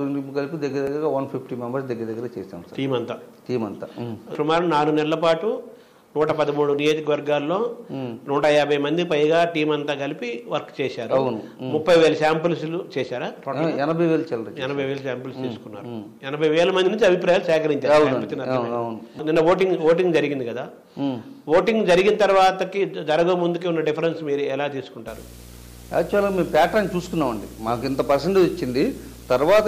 కలిపి దగ్గర దగ్గర వన్ ఫిఫ్టీ మెంబర్స్ దగ్గర దగ్గర చేసాం సార్ టీమ్ అంతా టీమ్ అంతా సుమారు నాలుగు నెలల పాటు నూట పదమూడు నియోజకవర్గాల్లో నూట యాభై మంది పైగా టీం అంతా కలిపి వర్క్ చేశారు ముప్పై వేల శాంపుల్స్ చేశారా ఎనభై వేలు ఎనభై వేల శాంపుల్స్ తీసుకున్నారు ఎనభై వేల మంది నుంచి అభిప్రాయాలు సేకరించారు నిన్న ఓటింగ్ ఓటింగ్ జరిగింది కదా ఓటింగ్ జరిగిన తర్వాతకి జరగ ముందుకి ఉన్న డిఫరెన్స్ మీరు ఎలా తీసుకుంటారు యాక్చువల్గా మేము ప్యాటర్న్ చూసుకున్నామండి మాకు ఇంత పర్సెంటేజ్ వచ్చింది తర్వాత